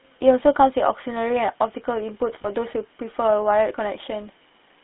IT also comes with auxiliary and optical inputs for those who prefer A wired connection